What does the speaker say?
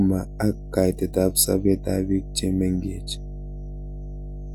EGMA ak kaitet ab sobet ab pik che meng'ech